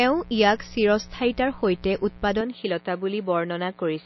তেওঁ ইয়াক চিৰস্থায়িতাৰ সৈতে উৎপাদনশীলতা বুলি বৰ্ণনা কৰিছে।